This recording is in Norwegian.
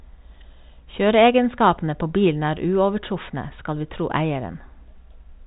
Kjøreegenskapene på bilen er uovertrufne, skal vi tro eieren.